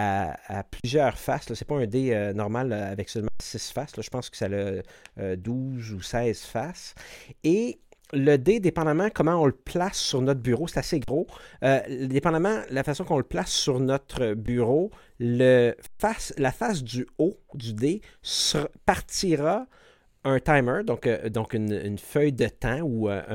plusieurs faces. C'est pas un dé normal avec seulement 6 faces. Je pense que ça a 12 ou 16 faces. Et le dé, dépendamment comment on le place sur notre bureau, c'est assez gros. Dépendamment euh, dépendamment la façon qu'on le place sur notre bureau, le face, la face du haut du dé partira un timer, donc, euh, donc une, feuille de temps ou